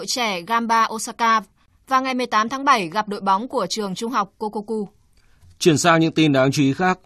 trẻ Gamba Osaka và ngày 18 tháng 7 gặp đội bóng của trường trung học Kokoku. Chuyển sang những tin đáng chú ý khác,